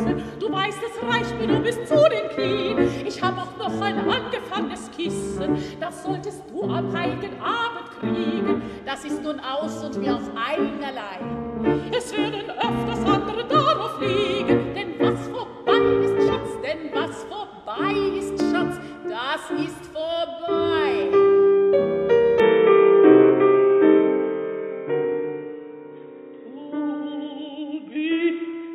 Du weißt, es reicht mir du bist zu den Knien. Ich hab auch noch ein angefangenes Kissen, das solltest du am heiligen Abend kriegen. Das ist nun aus und wie auf einerlei. Es werden öfters andere darauf liegen, denn was vorbei ist, Schatz, denn was vorbei ist, Schatz, das ist vorbei.